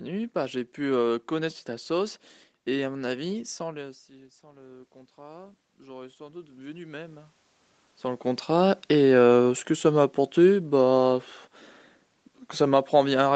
SNU, bah, j'ai pu connaître cette association et à mon avis, sans le, sans le contrat, j'aurais sans doute venu même hein, sans le contrat. Et ce que ça m'a apporté, bah, que ça m'apprend bien à